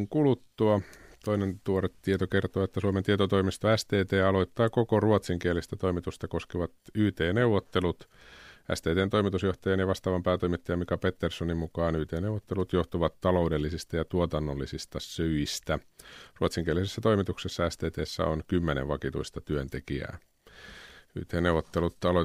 kuluttua. Toinen tuore tieto kertoo, että Suomen tietotoimisto STT aloittaa koko ruotsinkielistä toimitusta koskevat YT-neuvottelut. STTn toimitusjohtajan ja vastaavan päätoimittajan Mika Petterssonin mukaan YT-neuvottelut johtuvat taloudellisista ja tuotannollisista syistä. Ruotsinkielisessä toimituksessa STTssä on kymmenen vakituista työntekijää. YT-neuvottelut